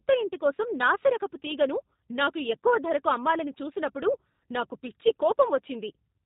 ఇంటి కోసం నాసిరకపు తీగను నాకు ఎక్కువ ధరకు అమ్మాలని చూసినప్పుడు నాకు పిచ్చి కోపం వచ్చింది.